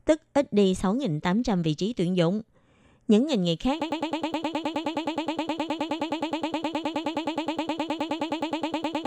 tức ít đi 6.800 vị trí tuyển dụng. Những ngành nghề khác phúc